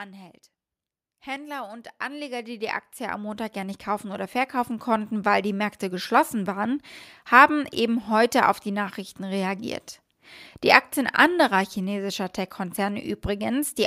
anhält. Händler und Anleger, die die Aktie am Montag ja nicht kaufen oder verkaufen konnten, weil die Märkte geschlossen waren, haben eben heute auf die Nachrichten reagiert. Die Aktien anderer chinesischer Tech-Konzerne übrigens, die